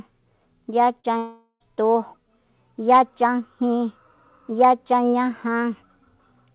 yachanyatu yachanjin yachanñaja